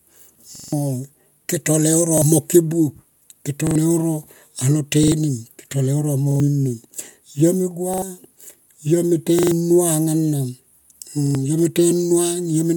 mo ke to leuro mo ke buop ike to leuro ano tenim mo mimem yo me gua yo me te nuang anam. Yo me te nuang yo me